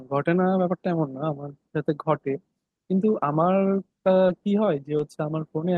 ঘটে না ব্যাপারটা এমন না আমার সাথে ঘটে কিন্তু আমার আহ, কি হয় যে হচ্ছে আমার ফোনে